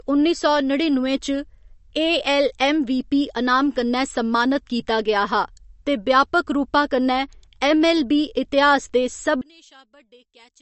उन्नी सौ नड़िनुए च A. L. M. V. P. अनाम कन्नै सम्मानत कीता गेआ हा ते ब्यापक रूपा कन्नै ऐम्म. ऐल्ल. बी. इतिहास दे सभनें शा बड्डे कैचरें